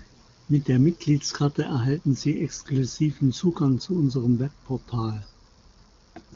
Mit der Mitgliedskarte erhalten Sie exklusiven Zugang zu unserem Webportal.